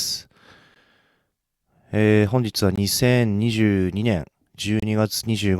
す。えー、本日は2022年12月25